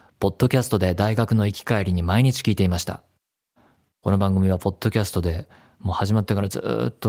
ポッドキャストで大学の行き帰りに毎日聞いていました。この番組はポッドキャストでもう始まってからずっ